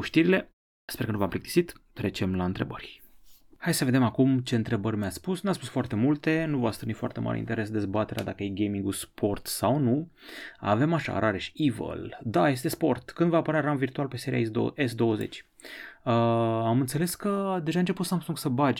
știrile. Sper că nu v-am plictisit. Trecem la întrebări. Hai să vedem acum ce întrebări mi-a spus. N-a spus foarte multe, nu va strânit foarte mare interes dezbaterea dacă e gaming sport sau nu. Avem așa, Rareș Evil. Da, este sport. Când va apărea RAM virtual pe seria S20? Uh, am înțeles că deja a început Samsung să bage